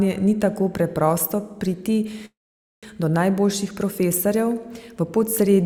ni tako preprosto priti do najboljših profesorjev, v Podsredi